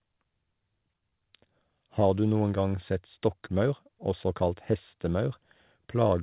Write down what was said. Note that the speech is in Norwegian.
Har du noen gang sett stokkmaur, også kalt hestemaur,